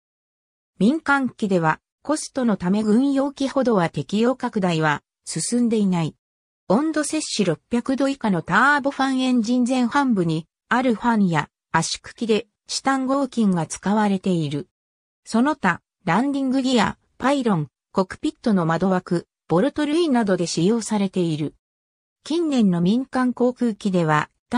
民間機ではコストのため軍用機ほどは適用拡大は進んでいない。温度摂取600度以下のターボファンエンジン前半部にあるファンや圧縮機でチタン合金が使われている。その他、ランディングギア、パイロン、コクピットの窓枠、ボルト類などで使用されている。近年の民間航空機では炭